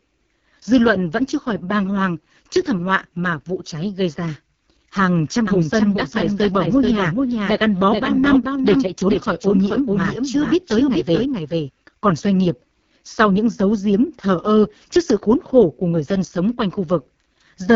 dư luận vẫn chưa khỏi bàng hoàng trước thảm họa mà vụ cháy gây ra. Hàng trăm hộ dân đã phải rời bỏ ngôi nhà, đã gắn bó bao năm để chạy trốn khỏi ô nhiễm mà chưa biết tới ngày về. Còn doanh nghiệp, sau những giấu giếm thờ ơ trước sự khốn khổ của người dân sống quanh khu vực, giờ